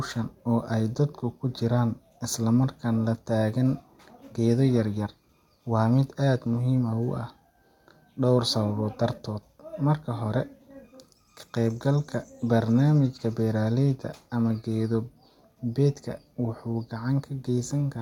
hawshan, oo ay dadku ku jiraan isla markaana la taagan geedo yaryar, waa mid aad muhiim u ah dhowr sababood dartood. Marka hore, ka qaybgalka barnaamijka beeraleyda ama geedo beedka wuxuu gacan ka geysanayaa